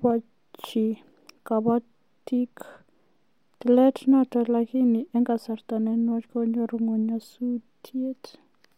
Kobobochi koboitiik tileenoto lakini eng kasarta ne nwach konyor ngwony nyasutiet